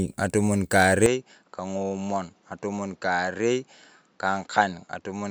ng'atomon, ng'atomon karei kang'arei, ng’atomon